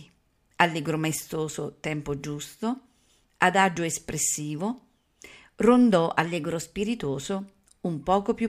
allegro maestoso, tempo giusto, adagio espressivo, rondò allegro spiritoso, un poco più